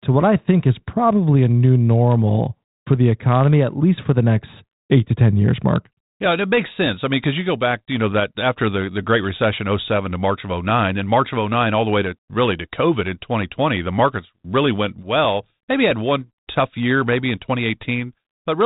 to what I think is probably a new normal for the economy, at least for the next eight to 10 years, Mark. Yeah, and it makes sense. I mean, because you go back, you know, that after the, the Great Recession, 07 to March of 09, then March of 09 all the way to really to COVID in 2020, the markets really went well. Maybe had one tough year, maybe in 2018, but really